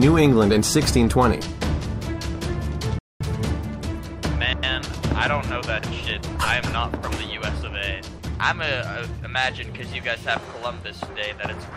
New England in 1620? Man, I don't know that shit. I am not from the U.S. of A. I'm a, a uh, imagine because you guys have Columbus Day that it's